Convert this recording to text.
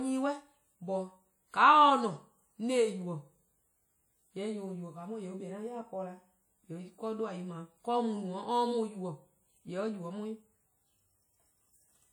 'nyene 'weh 'suh jorwor :ka or :ne-a 'on se-eh yubo. :yee' nyor+ :on yubo-a 'on :yee' on kpa 'o 'an 'yi :po 'da weh. :kaa 'duhba'-yu: :dao' or mu no-' 'de or 'ye 'on yubo, :yee' or yubo: 'on 'weh. m